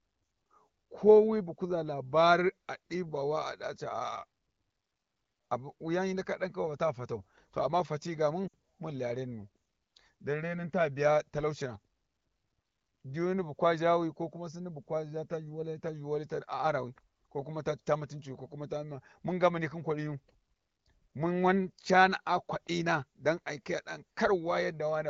kowi bu kuza labari a di va wa ca a`a abu wuyan hyi ndaka dan va kawai ta fatau to amma fati gam un mun ghi laya reninu, dan reninta biyi talacina, diyuni bu kwa zha wi ko kuwa sanni bukwai za ta zhu walai ta zhu walaiko kuma ta arawi, ko kuma ta ta mutuciwi, ko kuma ta munga mu ni khin kwadinu, mun wan cana `a kwadina, dan ai khiya dan kar wa yarda wa Ghana